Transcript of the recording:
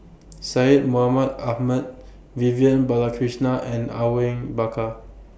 Syed Mohamed Ahmed Vivian Balakrishnan and Are Wing Bakar